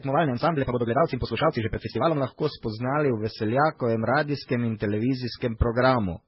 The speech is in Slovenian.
tekmovalne ansamble pa bodo gledalci in poslušalci že pred festivalom lahko spoznali v Veseljakovem radijskem in televizijskem programu.